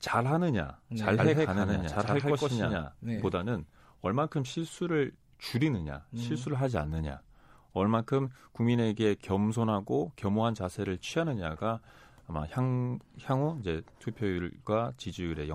잘하느냐, 네. 잘해 가느냐, 잘 할 것이냐 네. 보다는 얼만큼 실수를 줄이느냐, 음. 실수를 하지 않느냐, 얼만큼 국민에게 겸손하고 겸허한 자세를 취하느냐가 아마 향, 향후 이제 투표율과 지지율에